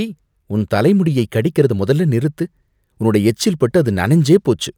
! உன் தலை முடியை கடிக்கறத மொதல்ல நிறுத்து. உன்னோட எச்சில் பட்டு அது நனைஞ்சே போச்சு.